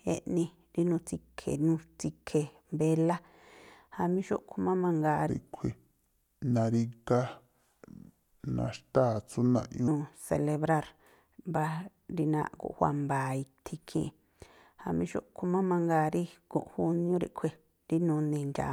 eꞌni rí nutsi̱khe̱ nitsi̱khe̱ ndélá. Jamí xúꞌkhui̱ má mangaa ríꞌkhui̱, narígá, naxtáa̱ tsú naꞌñuu selebrár mbá rí náa̱ꞌ guꞌjuá mbaa̱ ithi ikhii̱n. Jamí xúꞌkhui̱ má mangaa rí gu̱nꞌ júniú ríꞌkhui̱, rí nuni̱ ndxaa̱